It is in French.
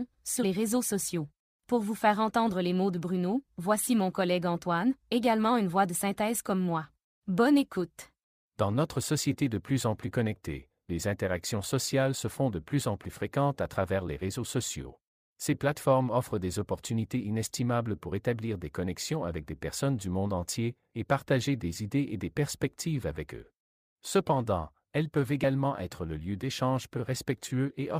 sur les réseaux sociaux. Pour vous faire entendre les mots de Bruno, voici mon collègue Antoine, également une voix de synthèse comme moi. Bonne écoute. Dans notre société de plus en plus connectée, les interactions sociales se font de plus en plus fréquentes à travers les réseaux sociaux. Ces plateformes offrent des opportunités inestimables pour établir des connexions avec des personnes du monde entier et partager des idées et des perspectives avec eux. Cependant, elles peuvent également être le lieu d'échanges peu respectueux et